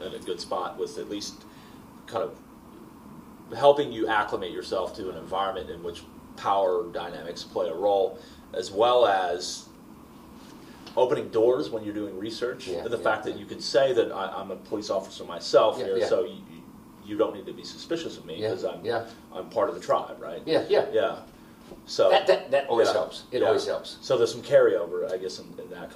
in a good spot with at least kind of helping you acclimate yourself to an environment in which power dynamics play a role, as well as opening doors when you're doing research. Yeah, the yeah, fact yeah. that you can say that I, am a police officer myself here, so you, you don't need to be suspicious of me because I'm I'm part of the tribe, right? Yeah, yeah, yeah. So that, that, that always yeah. helps. It yeah. always helps. So there's some carryover, I guess, in, in that.